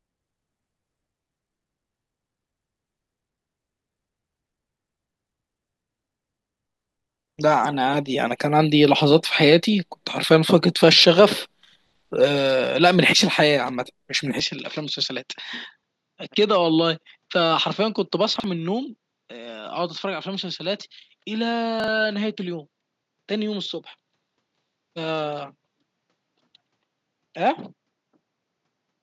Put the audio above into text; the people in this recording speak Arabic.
لا انا عادي انا كان عندي لحظات في حياتي كنت حرفيا فاقد فيها الشغف أه لا من حيث الحياه عامه مش من حيث الافلام والمسلسلات كده والله فحرفيا كنت بصحى من النوم آه، اقعد اتفرج على افلام ومسلسلات الى نهايه اليوم تاني يوم الصبح اه آه؟